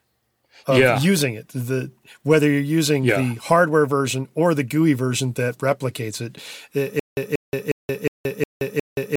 of yeah. using it. The whether you're using yeah. the hardware version or the GUI version that replicates it, it,